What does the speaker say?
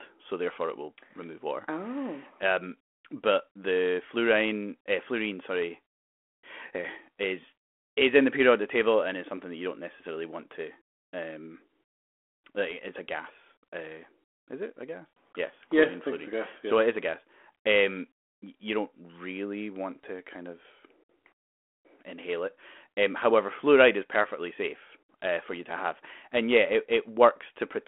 so therefore it will remove water. Oh. Um but the fluorine, uh, fluorine, sorry, uh, is is in the periodic table and it's something that you don't necessarily want to. Um, it's a gas. Uh, is it a gas? Yes. Yeah, I it's a gas. Yeah. So it is a gas. Um, you don't really want to kind of inhale it. Um, however, fluoride is perfectly safe uh, for you to have, and yeah, it, it works to